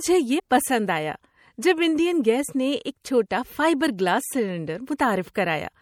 مجھے یہ پسند آیا جب انڈین گیس نے ایک چھوٹا فائبر گلاس سلنڈر متعارف کرایا